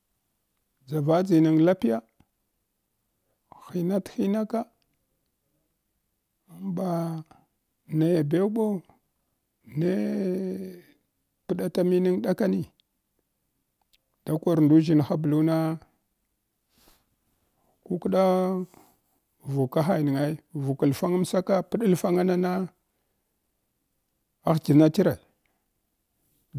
ɗʒavadʒinig lapiya hibathinaka amba naya hewbo neh pdata mining daka nai, dai kor du ʒshinha bluna kukda vuka hainige vukalgangamsaka udalʒanga nana ahdina chre